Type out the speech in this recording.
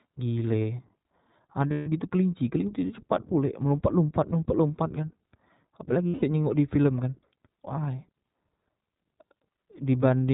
gile ade lagi tu kelinci kelinci tu cepat pulek melumpat lumpat lumpat lumpat kan apelagi nyingok di filem kan way dibandengke